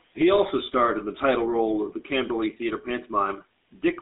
He also starred in the title role of the Camberley Theatre pantomime "Dick